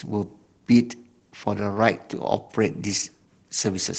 will bid for the right to operate these services